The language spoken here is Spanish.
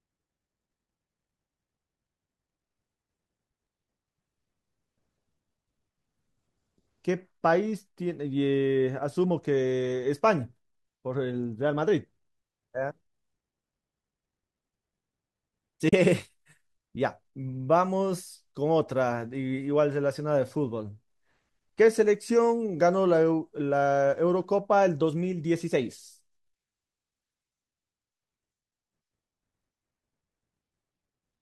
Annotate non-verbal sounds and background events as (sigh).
¿Qué país tiene? y, eh, asumo que España, por el Real Madrid. ¿Eh? Sí, (laughs) ya. Vamos con otra, i- igual relacionada de fútbol. ¿Qué selección ganó la, Eu- la Eurocopa el 2016?